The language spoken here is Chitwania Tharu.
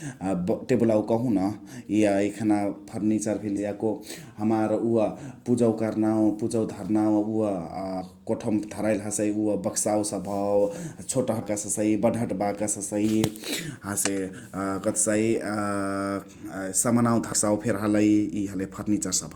टेबुलावा कहुन इअ एखना फर्निचर भेलिय हसे याको हमार उअ पुजवा कर्नावा पुजवा धर्नावा अ उअ कोठाव मा धराइली हसै उअ बक्सावा सबह । हसे छोटहट बाकस हसै, बडहट बाकस हसै अ समनावा बकसावा फेरी हलइ इ हलइ फर्निचर